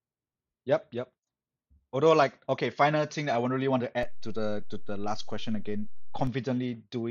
Yep, yep. Although, like, okay, final thing I really want to add to the to the last question again, confidently doing.